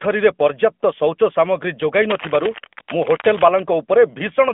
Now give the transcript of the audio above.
କୋଠରୀରେ ପର୍ଯ୍ୟାପ୍ତ ଶୌଚ ସାମଗ୍ରୀ ଯୋଗାଇ ନଥିବାରୁ ମୁଁ ହୋଟେଲ ବାଲାଙ୍କ ଉପରେ ଭୀଷଣ